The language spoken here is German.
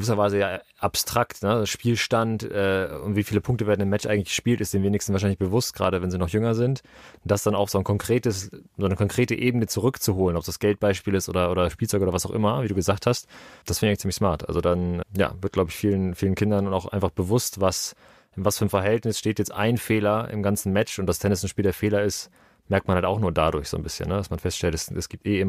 gewisserweise ja abstrakt. Ne? Also Spielstand äh, und wie viele Punkte werden im Match eigentlich gespielt, ist den wenigsten wahrscheinlich bewusst, gerade wenn sie noch jünger sind. Das dann auf so ein konkretes, so eine konkrete Ebene zurückzuholen, ob das Geldbeispiel ist oder, oder Spielzeug oder was auch immer, wie du gesagt hast, das finde ich ziemlich smart. Also dann, ja, wird, glaube ich, vielen, vielen Kindern auch einfach bewusst, was, in was für ein Verhältnis steht jetzt ein Fehler im ganzen Match und dass Tennis ein Spiel der Fehler ist, merkt man halt auch nur dadurch so ein bisschen, ne? dass man feststellt, es, es gibt eh immer